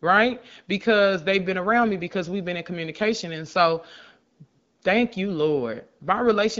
right? Because they've been around me because we've been in communication. And so thank you, Lord. My relationship